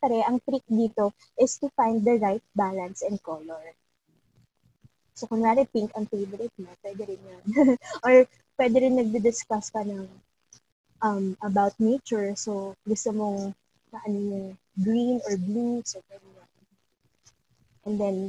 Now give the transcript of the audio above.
ang trick dito is to find the right balance and color. So, kunwari, pink ang favorite mo, pwede rin yan. Or pwede rin nagdi-discuss ka ng um, about nature. So, gusto mong ano yung green or blue, so pwede And then